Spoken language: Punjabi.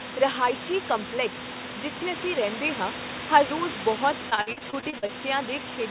ਰਹਾਇਸ਼ੀ ਕੰਪਲੈਕਸ ਜਿੱਥੇ ਅਸੀਂ ਰਹਿੰਦੇ ਹਾਂ, ਹਰ ਰੋਜ਼ ਬਹੁਤ ਸਾਰੇ ਛੋਟੇ ਬੱਚਿਆਂ ਦੇ ਖੇਡਣ